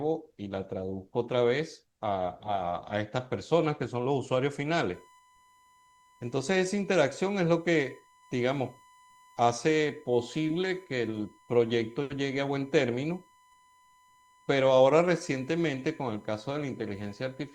y la traduzco otra vez a, a a estas personas que son los usuarios finales. Entonces esa interacción es lo que, digamos, hace posible que el proyecto llegue a buen término, pero ahora recientemente con el caso de la inteligencia